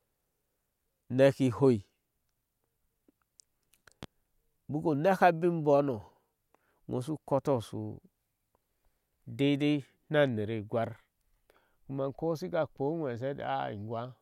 neki ihoi baku neke abiŋ imbono ŋo shu koto ushu deidei na nere gwar kuma ko shika puu uŋwe asa leti ai inwa